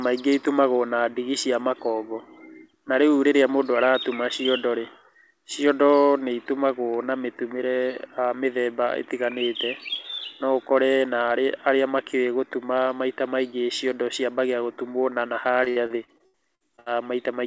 maingĩ itumagwo na ndigi cia makongo. Na rĩu rĩrĩa mũndũ aratuma ciondo rĩ, ciondo nĩ itumagũo na mĩtumĩre mĩthemba ítiganĩte. No ũkore narĩ arĩa makĩũĩ gũtuma maita maingĩ ciondo ciambagia gũtumwo na harĩa thĩ. Maita